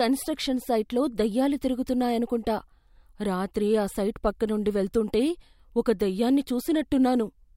Construction సైట్లో దెయ్యాలు తిరుగుతున్నాయనుకుంటా. రాత్రి ఆ సైట్ పక్కనుండి వెళ్తుంటే ఒక దెయ్యాన్ని చూసినట్టున్నాను.